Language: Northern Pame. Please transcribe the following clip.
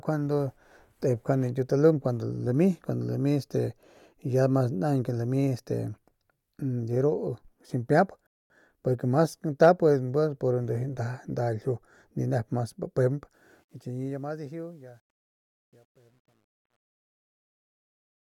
ru kara talung cuando lami lami ya mas naañ que lami este ru de ru ximpiemp pus mas kantap bi pur ndaja pur ljiu ni nep mas chiñi ya mas dijiu ya pejemp mas nep ximpiemp de ru